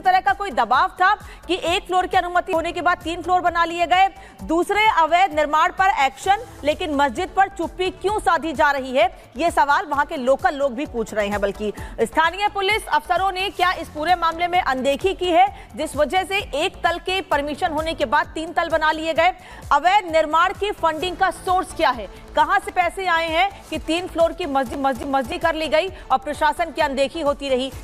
तरह का कोई दबाव था कि एक फ्लोर की अनुमति होने के बाद तीन फ्लोर बना लिए गए दूसरे अवैध निर्माण पर एक्शन लेकिन मस्जिद पर चुप्पी क्यों साधी जा रही है ये सवाल वहां के लोकल लोग भी पूछ रहे हैं बल्कि होगी स्थानीय पुलिस अफसरों ने क्या इस पूरे मामले में अनदेखी की है जिस वजह से एक तल के परमिशन होने के बाद तीन तल बना लिए गए अवैध निर्माण की फंडिंग का सोर्स क्या है कहां से पैसे आए हैं कि तीन फ्लोर की मस्जिद खड़ी कर ली गई और प्रशासन की अनदेखी होती रही